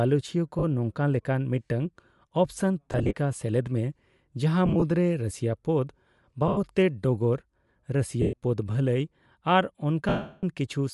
ᱜᱟᱞᱚᱪᱤᱭᱟᱹᱠᱚ ᱱᱚᱠᱟᱱ ᱞᱮᱠᱟᱱ ᱢᱤᱫᱴᱟᱝ ᱚᱯᱥᱚᱱ ᱛᱟᱹᱞᱠᱟᱹᱥᱮᱞᱮᱫ ᱢᱮ ᱡᱟᱦᱟ ᱢᱩᱫᱨᱮ ᱨᱟᱹᱥᱤᱭᱟᱹᱯᱚᱫ ᱵᱟᱵᱚᱫᱛᱮ ᱰᱚᱜᱚᱨ, ᱨᱟᱥᱤᱭᱟᱹ ᱯᱚᱫ ᱵᱷᱟᱞᱟᱭ ᱟᱨ ᱚᱱᱠᱟᱞᱮᱠᱟᱱ ᱠᱤᱪᱷᱩ